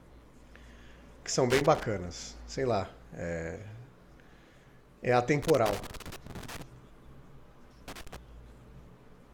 que são bem bacanas. Sei lá. É atemporal.